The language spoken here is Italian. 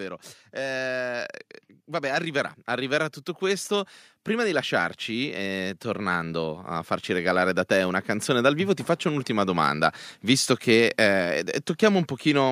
Eh, vabbè, arriverà, arriverà tutto questo. Prima di lasciarci, eh, tornando a farci regalare da te una canzone dal vivo, ti faccio un'ultima domanda, visto che eh, tocchiamo un pochino